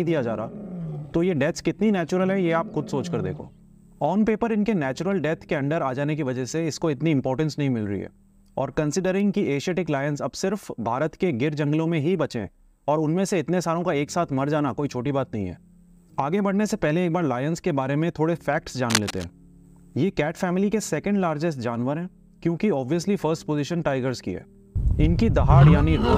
दिया जा रहा तो ये डेथ्स कितनी नेचुरल है ये आप खुद सोच कर देखो ऑन पेपर इनके नेचुरल डेथ के अंडर आ जाने की वजह से इसको इतनी इंपॉर्टेंस नहीं मिल रही है और कंसिडरिंग कि एशियाटिक लायंस अब सिर्फ भारत के गिर जंगलों में ही बचे हैं और उनमें से इतने सारों का एक साथ मर जाना कोई छोटी बात नहीं है आगे बढ़ने से पहले एक बार लायंस के बारे में थोड़े फैक्ट्स जान लेते हैं ये कैट फैमिली के सेकेंड लार्जेस्ट जानवर हैं क्योंकि ऑब्वियसली फर्स्ट पोजिशन टाइगर्स की है इनकी दहाड़ यानी